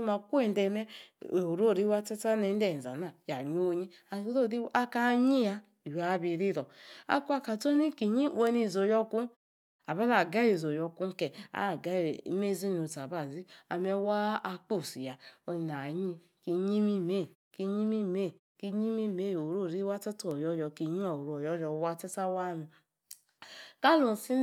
oma kwe endeme. orori waa neidei enza na. yaa yonyi. akaa yi ya. iwi abi riro yaa yonyi. akaa yi ya. iwi abi riro akung a'kaa tsor nikinyi. woyi na ba ya kung?aba ba ga yi izi okuu yoor kun ke a'gayi meizi ni utsi aba zi ame waa akposi ya buu nei na’ yi nei ni ayi ki yimimei ki yi iminei. ki yi imimei orori waa tcha tcha oyo yoor. yua oro oyo yoor wa tcha tcha waa